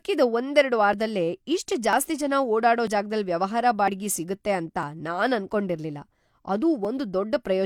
ಹುಡುಕಿದ ಒಂದೆರಡು ವಾರದಲ್ಲೇ ಇಷ್ಟ್ ಜಾಸ್ತಿ ಜನ ಓಡಾಡೋ ಜಾಗದಲ್ ವ್ಯವಹಾರ ಬಾಡಿಗೆ ಸಿಗುತ್ತೆ ಅಂತ ನಾನು ಅನ್ಕೊಂಡಿರ್ಲಿಲ್ಲ - ಅದು ಒಂದ್ ದೊಡ್ಡ